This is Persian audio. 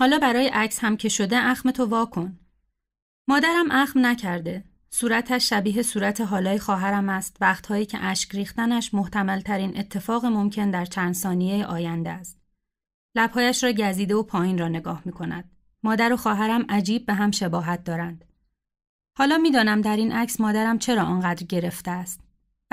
حالا برای عکس هم که شده اخم تو وا کن مادرم اخم نکرده صورتش شبیه صورت حالای خواهرم است وقتهایی که اشک ریختنش محتمل ترین اتفاق ممکن در چند ثانیه آینده است. لبهایش را گزیده و پایین را نگاه می کند. مادر و خواهرم عجیب به هم شباهت دارند. حالا میدانم در این عکس مادرم چرا آنقدر گرفته است.